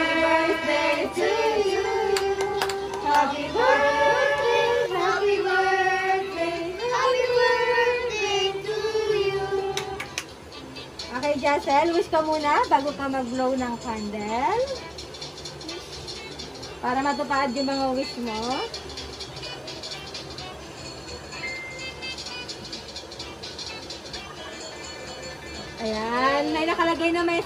birthday to you. Happy birthday, happy birthday, happy birthday to you. Okay, Jessel, wish ka muna bago ka mag-blow ng candle. Para matupad yung mga wish mo. Ayan, may nakalagay na